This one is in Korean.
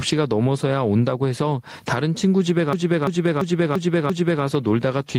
9시가 넘어서야 온다고 해서 다른 친구 집에 가서 놀다가